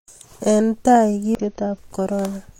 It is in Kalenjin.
eng' tai, kibar kaimutietab korona